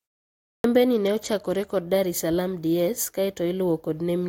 Nembeni ne ochakore kod Dar esalam DS kae to iluowo kod nembni